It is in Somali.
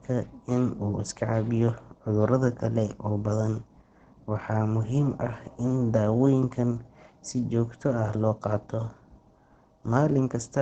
inuu iska caabiyo cudurrada kale oo badan. Waxaa muhiim ah in daawooyinkan si joogto ah loo qaato, maalin kasta,